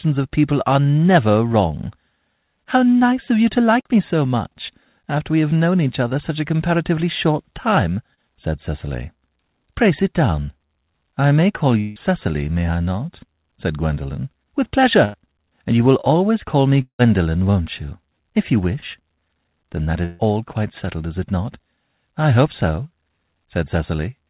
of people are never wrong. How nice of you to like me so much, after we have known each other such a comparatively short time, said Cecily. Pray sit down. I may call Cecily, may I not? said Gwendolen. With pleasure. And you will always call me Gwendolen, won't you? If you wish. Then that is all quite settled, is it not? I hope so, said Cecily,